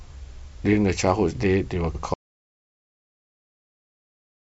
during their childhood days they would call